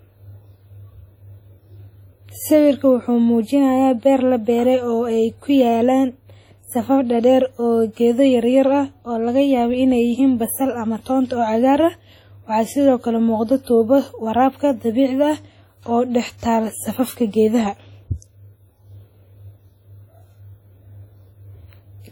Sawirka wuxuu mujinayaa beer labere oo ee ku yalan safaf dader oo ee ku yalan geeda yar yar ah oo laga yawa in ee yihin basal ama tonta oo cagar ah, waxaa sithokale muqdo tubo warabka ah dabicda ah oo dax tala safafka geedhaha,